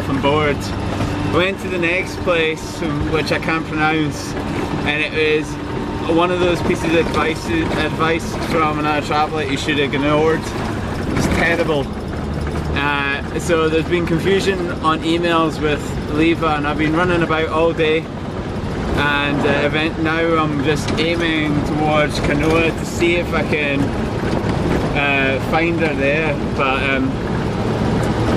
and bored. Went to the next place which I can't pronounce and it was one of those pieces of advice, advice from another traveller you should have ignored. It was terrible. Uh, so there's been confusion on emails with Leva and I've been running about all day and uh, event now I'm just aiming towards Canoa to see if I can uh, find her there but um,